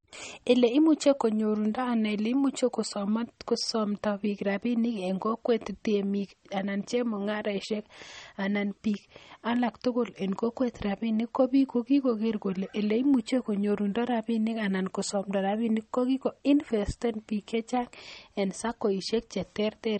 Eleimuche konyorundo anan eleimuche kosomdo bik rabinik en kokwettemij anan chemungaraishek anan bik tugul en kokwet rabinik ko bik kokikoker kole eleimuche konyorundo rabinik anan kosomdo rabinik kokikoinvesten chechang en sakoishek cheterter,